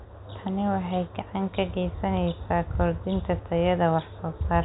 Tani waxay gacan ka geysaneysaa kordhinta tayada wax soo saarka.